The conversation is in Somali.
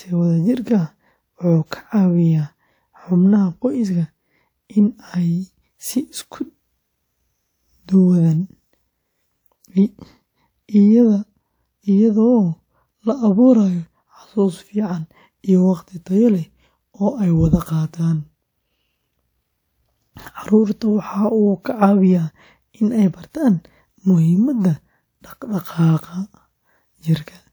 wadajirka ah wuxuu ka caawiyaa xubnaha qoyska in ay isku dhowaadaan, iyadoo la abuurayo xusuus fiican iyo waqti tayo leh oo ay wada qaataan. Carruurta waxa uu ka caawiyaa in ay bartaan muhiimadda dhaqdhaqaaqa jirka,